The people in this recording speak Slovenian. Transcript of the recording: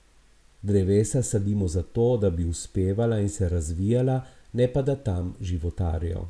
Drevesa sadimo zato, da bi uspevala in se razvijala, ne pa da tam životarijo.